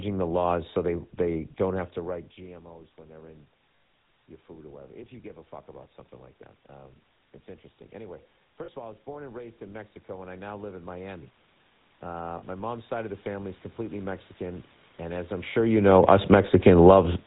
the laws so they they don't have to write GMOs when they're in your food or whatever. If you give a fuck about something like that, um, it's interesting. Anyway, first of all, I was born and raised in Mexico, and I now live in Miami. Uh, my mom's side of the family is completely Mexican, and as I'm sure you know, us Mexican loves